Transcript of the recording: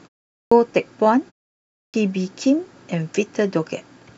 Goh Teck Phuan Kee Bee Khim and Victor Doggett